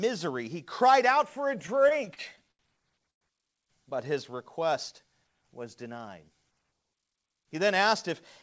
misery, he cried out for a drink, but his request was denied. He then asked if